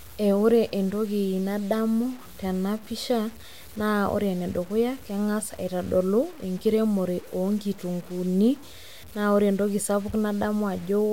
Ore entoki nadamu tenapisha, na ore enedukuya keng'as aitodolu enkiremore onkitunkuuni, na ore entoki sapuk nadamu ajo